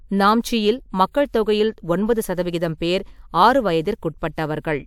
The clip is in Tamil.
நாம்ச்சியில், மக்கள் தொகையில் ஒன்பது சதவிகிதம் பேர் ஆறு வயதிற்குட்பட்டவர்கள்.